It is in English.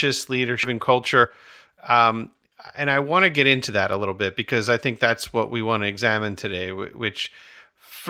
leadership, culture. Um, and I want to get into that a little bit because I think that's what we want to examine today, which